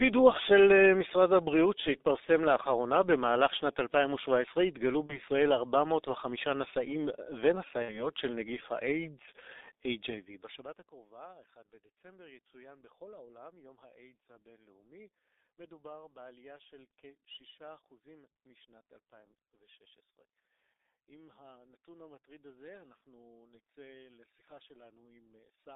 פי דוח של אה, משרד הבריאות שהתפרסם לאחרונה, במהלך שנת 2017 התגלו בישראל 405 נשאים ונשאיות של נגיף האיידס, HIV. בשבת הקרובה, 1 בדצמבר, יצוין בכל העולם יום האיידס הבינלאומי. מדובר בעלייה של כ-6% משנת 2016. עם הנתון המטריד הזה אנחנו נצא לשיחה שלנו עם אה,